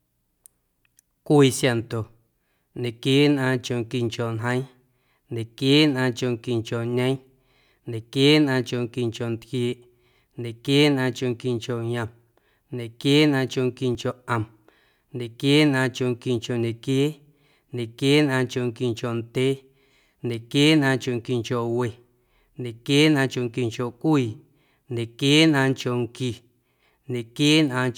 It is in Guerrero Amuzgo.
Cwii siaⁿnto, ñequieenꞌaaⁿnchonquincho ñjeeⁿ, ñequieenꞌaaⁿnchonquincho ñeeⁿ, ñequieenꞌaaⁿnchonquincho ntquieeꞌ, ñequieenꞌaaⁿnchonquincho yom, ñequieenꞌaaⁿnchonquincho ꞌom, ñequieenꞌaaⁿnchonquincho ñequiee, ñequieenꞌaaⁿnchonquincho ndyee, ñequieenꞌaaⁿnchonquincho we, ñequieenꞌaaⁿnchonquincho cwii, ñequieenꞌaaⁿnchonqui, ñequieenꞌaaⁿncho